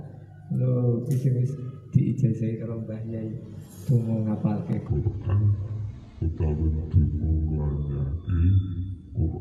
Lho, bisa wis diijazahi ya Mbah Yai. ngapal ke Quran, utawi donga nglanyake Quran